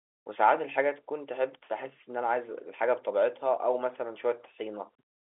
وساعات الحاجة تكون تحب تحس إن أنا عايز الحاجة بطبيعتها أو مثلا شوية طحينة